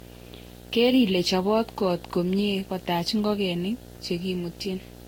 Keer ile chobot koot komie kotaach ngokenik che kimutyin